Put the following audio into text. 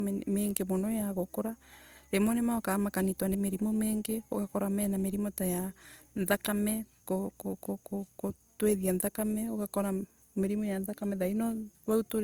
mingi muno ya gukora nimaukaga makanyitwa na mirimo mingi ugakore mena mirimo ya thakame gutwethia thakame ugakora mirima ya thakame thaa ino vau nturi